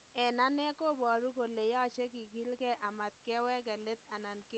En ane kobaru kole yaache kigilge amatkeweke leet anan